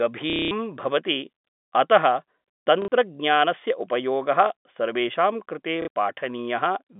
गभीरम् भवति अतः तन्त्रज्ञानस्य उपयोगः सर्वेषां कृते पाठनीयः